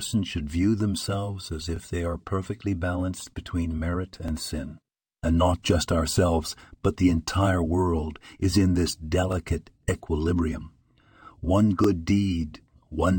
person should view themselves as if they are perfectly balanced between merit and sin. And not just ourselves, but the entire world is in this delicate equilibrium. One good deed, one